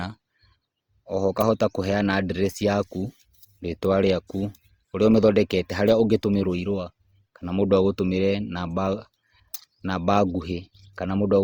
oho ũkahota kũheana address yaku, rĩtwa rĩaku ũrĩa ũmĩthondekete kana harĩa mũndũ angĩgũtũmĩra irũa, kana mũndũ agũtũmĩre namba nguhĩ kana mũndũ